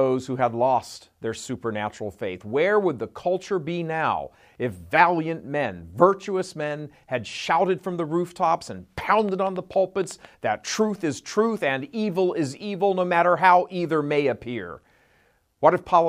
those who had lost their supernatural faith? Where would the culture be now if valiant men, virtuous men, had shouted from the rooftops and pounded on the pulpits that truth is truth and evil is evil, no matter how either may appear? What if